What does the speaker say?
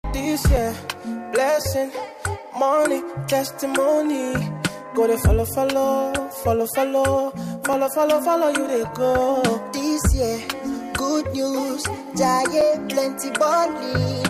this, yeah. Blessing, money, testimony. Go to follow, follow, follow, follow, follow, follow, follow you they go. This year, good news, giant plenty body.